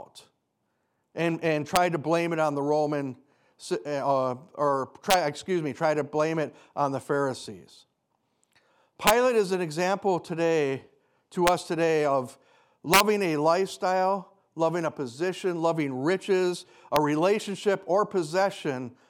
route and, and tried to blame it on the Roman, uh, or try, excuse me, try to blame it on the Pharisees. Pilate is an example today to us today of loving a lifestyle, loving a position, loving riches, a relationship, or possession